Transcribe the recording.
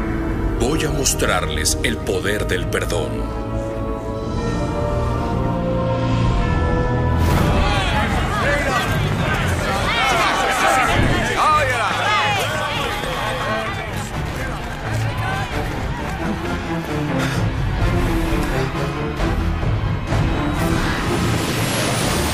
Voy a mostrarles el poder del perdón.